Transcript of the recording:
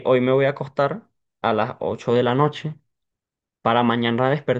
hoy me voy a acostar a las 8 de la noche para mañana